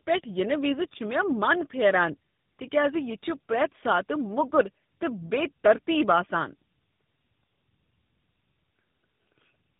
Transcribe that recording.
پیٹھ ینہٕ وز چھُ مےٚ من پھیران تکیاز یہ چھُ پرٛٮ۪تھ ساتہٕ موٚکر تہٕ بے ترتیب آسان۔